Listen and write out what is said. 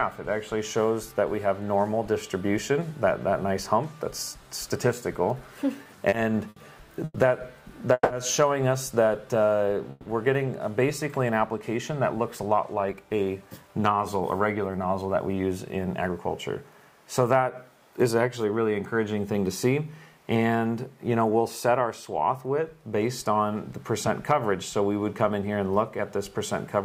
graph. It actually shows that we have normal distribution, that, that nice hump, that's statistical. and that that's showing us that uh, we're getting a, basically an application that looks a lot like a nozzle, a regular nozzle that we use in agriculture. So that is actually a really encouraging thing to see and you know we'll set our swath width based on the percent coverage so we would come in here and look at this percent coverage